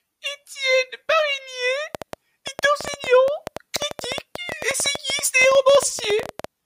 Étienne Barillier est enseignant, critique, essayiste et romancier.